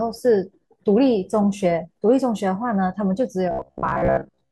候是独立中学，独立中学的话呢，他们就只有华人，